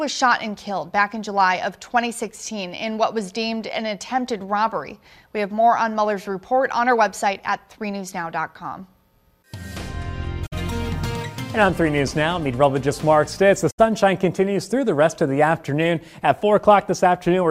was shot and killed back in July of 2016 in what was deemed an attempted robbery. We have more on Mueller's report on our website at 3newsnow.com. And on 3 News Now, meteorologist Mark Stitz. The sunshine continues through the rest of the afternoon. At 4 o'clock this afternoon, we're